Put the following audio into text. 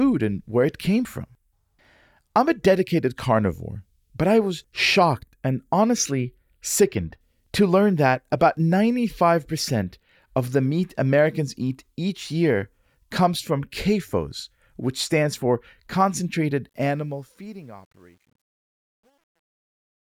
food and where it came from. I'm a dedicated carnivore, but I was shocked and honestly sickened to learn that about 95% of the meat Americans eat each year comes from CAFOs, which stands for Concentrated Animal Feeding Operations, horrible factories